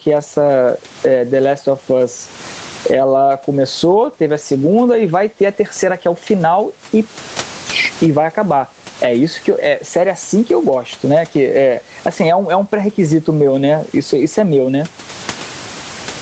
que essa é, The Last of Us, ela começou, teve a segunda e vai ter a terceira que é o final e e vai acabar. É isso que eu, é série assim que eu gosto, né? Que é assim, é um, é um pré-requisito meu, né? Isso, isso é meu, né?